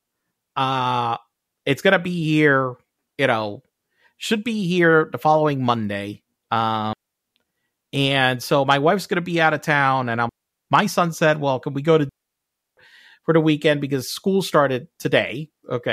Uh, it's gonna be here. You know, should be here the following Monday. Um, and so my wife's going to be out of town, and I'm my son said, "Well, can we go to for the weekend because school started today?" Okay,